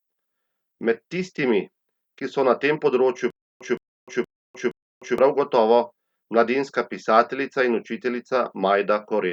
Med tistimi, ki so na tem področju prav gotovo mladinska pisateljica in učiteljica Majda Koren.